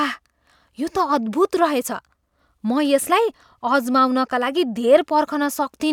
यो त अद्भुत रहेछ! म यसलाई आजमाउनका लागि धेर पर्खन सक्तिनँ।